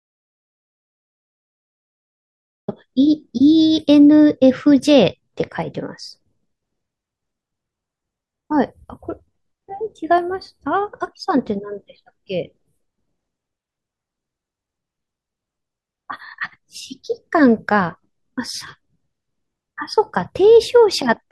と、E、n f j って書いてます。はい。あ、これ、違いましたあ、あきさんって何でしたっけ指揮官か。あ、さ、あ、そっか。提唱者